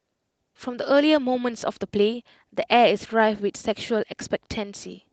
from the earliest moments of the play the air is rife with sexual expectancy